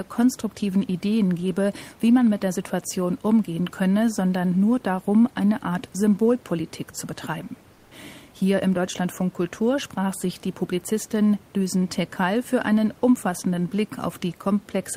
konstruktiven Ideen gebe, wie man mit der Situation umgehen könne, sondern nur darum, eine Art Symbolpolitik zu betreiben. Hier im Deutschlandfunk Kultur sprach sich die Publizistin Düsen Tekal für einen umfassenden Blick auf die komplexe